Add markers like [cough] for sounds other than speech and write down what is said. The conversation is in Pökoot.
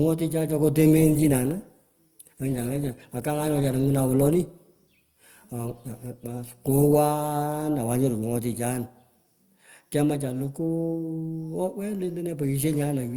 Kunyoticha choko tembeanchinani, lencha, wechara akang’anin wechara ang’unan woloni oo [hesitation] bass, kowaan, awan nyoro kongotichan. Kyamacha lokoy lentene, poighsho nyana